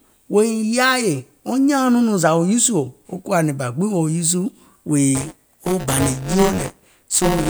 woiŋ yaayè, wɔŋ nyaȧuŋ nɔɔ̀ŋ nɔŋ zȧ wò uusùò, wo kuwȧ nɛ̀ŋ gbiŋ wèè wo uusù wèè wo bȧnè jieuŋ nɛ̀, soo